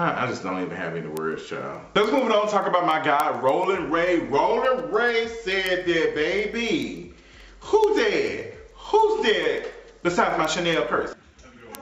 I, just don't even have any words, child. Let's move on. Talk about my guy, Rolling Ray. Rolling Ray said that, baby, who's dead? Who's dead? Besides my Chanel purse.